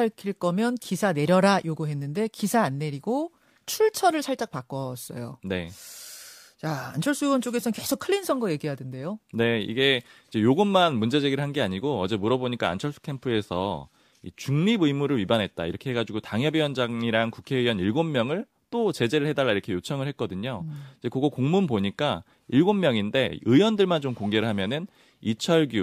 밝힐 거면 기사 내려라 요구했는데 기사 안 내리고 출처를 살짝 바꿨어요. 네. 자, 안철수 의원 쪽에서는 계속 클린 선거 얘기하던데요. 네, 이게 이제 요것만 문제 제기를 한 게 아니고 어제 물어보니까 안철수 캠프에서 이 중립 의무를 위반했다 이렇게 해가지고 당협위원장이랑 국회의원 7명을 또 제재를 해달라 이렇게 요청을 했거든요. 음. 이제 그거 공문 보니까 7명인데 의원들만 좀 공개를 하면은 이철규,